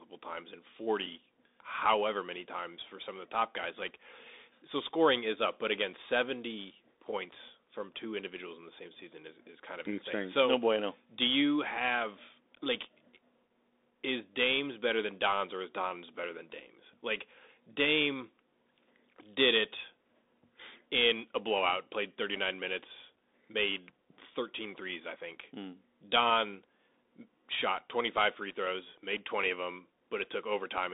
times and 40 however many times for some of the top guys like so scoring is up, but again 70 points from two individuals in the same season is, is kind of insane. insane. So no bueno. Do you have like is Dame's better than Don's or is Don's better than Dame's? Like Dame did it in a blowout, played 39 minutes, made 13 threes, I think. Mm. Don shot 25 free throws, made 20 of them, but it took overtime